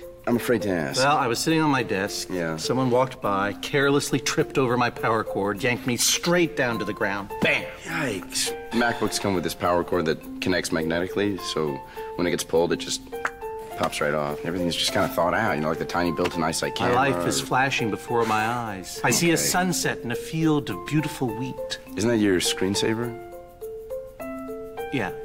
I'm afraid to ask. Well, I was sitting on my desk. Yeah. Someone walked by, carelessly tripped over my power cord, yanked me straight down to the ground. Bam! Yikes. MacBooks come with this power cord that connects magnetically, so when it gets pulled, it just pops right off. Everything's just kind of thought out, you know, like the tiny built-in iSight camera. My life is flashing before my eyes. I okay. see a sunset in a field of beautiful wheat. Isn't that your screensaver? Yeah.